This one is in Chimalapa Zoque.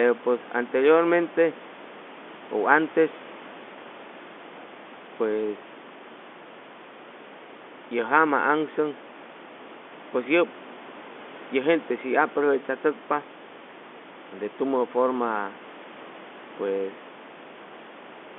pero pues anteriormente u antes pues yʉ jama aŋsʉŋ pues yʉp ye gentes hʉy aprovechachʉcpa de tumʉ forma pues